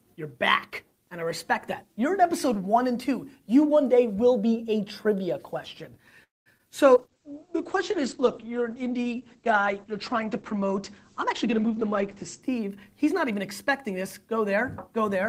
You're back, and I respect that. You're in episode one and two. You one day will be a trivia question. So the question is look, you're an indie guy, you're trying to promote. I'm actually gonna move the mic to Steve. He's not even expecting this. Go there, go there.